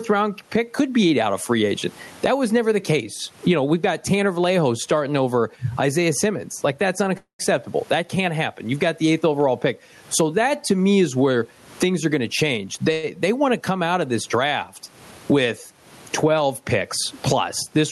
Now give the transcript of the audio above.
round pick could be out of free agent. That was never the case. You know, we've got Tanner Vallejo starting over Isaiah Simmons. Like that's unacceptable. That can't happen. You've got the eighth overall pick. So that to me is where things are going to change. They they want to come out of this draft with 12 picks plus. This